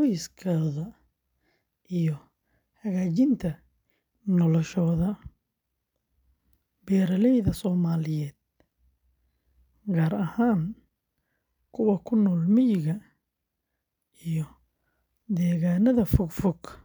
qoysaskooda iyo hagaajinta noloshooda. Beeralayda Soomaaliyeed, gaar ahaan kuwa ku nool miyiga iyo deegaanada fogfog,